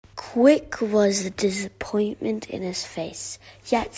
Quick was the disappointment in his face, yet